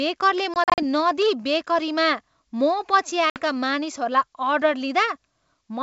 बेकरले मलाई नदिइ बेकरीमा मपछि आएका मानिसहरूबाट अर्डर लिँदा